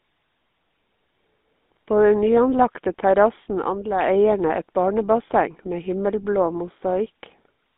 På den nyanlagte terrassen anla eierne et barnebasseng med himmelblå mosaikk.